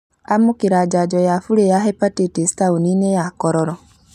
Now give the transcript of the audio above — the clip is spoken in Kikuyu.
Amũkĩra njanjo ya bure ya Hepatitis taũni-inĩ ya Kororo